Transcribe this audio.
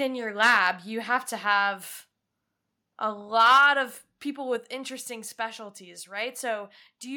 in your lab, you have to have a lot of people with interesting specialties, right? So do